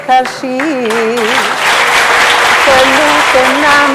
kashi të lukë në